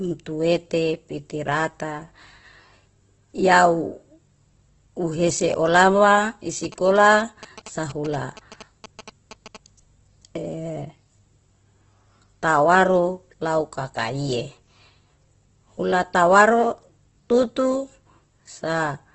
mutuwete, pitirata, yau uhese olama isikola sahula. tawaru lau kakaie ulatawaru tutu sa